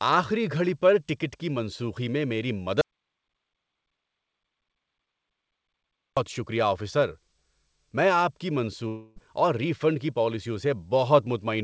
آخری گھڑی پر ٹکٹ کی منسوخی میں میری مدد بہت شکریہ، آفیسر۔ میں آپ کی منسوخی اور ری فنڈ کی پالیسیوں سے بہت مطمئن